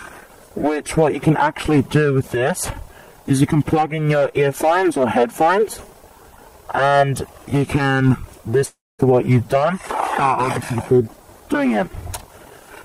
which what you can actually do with this is you can plug in your earphones or headphones and you can listen to what you've done, how other people doing it.